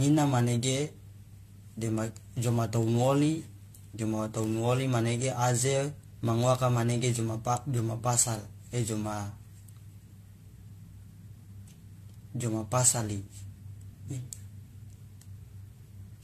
manege dema jo ma tounoli joma tounoli manege aje mangoaka manege joma pa pasala e joma jo ma pasali